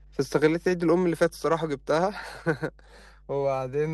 فاستغليت عيد الأم اللي فات الصراحة جبتها وبعدين